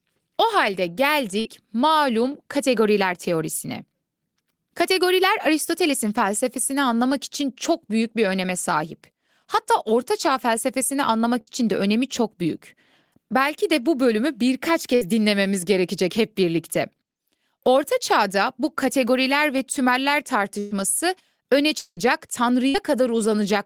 O halde geldik malum kategoriler teorisine. Kategoriler Aristoteles'in felsefesini anlamak için çok büyük bir öneme sahip. Hatta Orta Çağ felsefesini anlamak için de önemi çok büyük. Belki de bu bölümü birkaç kez dinlememiz gerekecek hep birlikte. Orta Çağ'da bu kategoriler ve tümeller tartışması öne çıkacak, Tanrı'ya kadar uzanacak